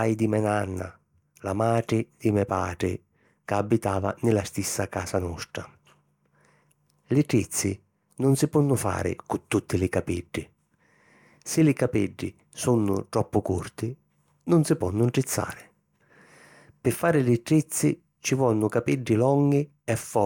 di me nanna, la matri di me patri, ca abbitava nni la stissa casa nostra. Li trizzi nun si ponnu fari cu tutti li capiddi; si li capiddi sunnu troppu curti, nun si ponnu ntrizzari. Pi fari li trizzi ci vonnu capiddi longhi e